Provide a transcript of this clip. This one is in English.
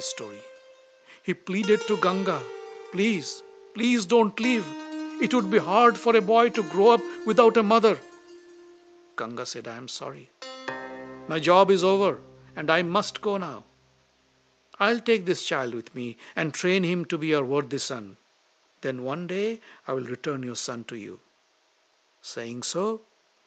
story. He pleaded to Ganga, Please, please don't leave. It would be hard for a boy to grow up without a mother. Ganga said, I am sorry. My job is over and I must go now. I'll take this child with me and train him to be your worthy son. Then one day I will return your son to you. Saying so,